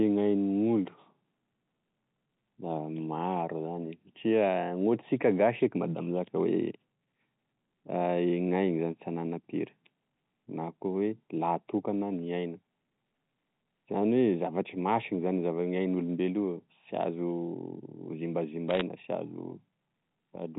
gn'ain'olo da maro zao zagne satria ohatry gn'olo sika gasy eky ma da mizaka hoe ae gn'ainy zany sy ananapiry na koa hoe lahy tokana ny aina zany oe zavatry masina zany gn'ain'olombelo io sy azo zimbazimbaina sy azo